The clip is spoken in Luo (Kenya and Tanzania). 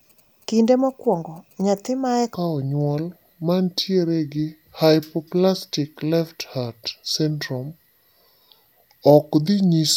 Kinde mokuongo nyathi maeka onyuol manitiere gi Hypoplastic left heart syndrome okdhinyiso